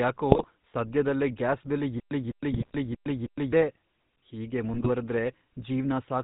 ನಂಗ್ಯಾಕೋ ಸದ್ಯದಲ್ಲೇ ಗ್ಯಾಸ್ ಬೆಲೆ ಇದೆ. ಹೀಗೇ ಮುಂದ್ವರೆದ್ರೆ ಜೀವ್ನ